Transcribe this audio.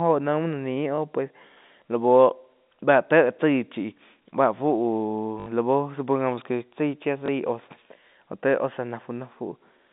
jóh naum noh nih óh pues lá uh bá téh chái chi bá fuu lau supongamos que chái chía zaí osa jo té osa náh fu loh fu